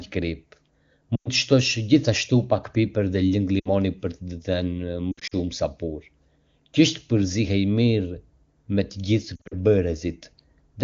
kripe. të shtosh gjithashtu pak piper dhe lëng limoni për të dhënë më shumë sapur. Thjesht përziej mirë të gjithë përbërësit